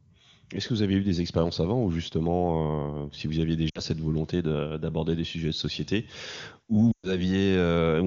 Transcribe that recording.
Est-ce que vous avez eu des expériences avant ou justement, euh, si vous aviez déjà cette volonté d'aborder des sujets de société, où aviez, euh,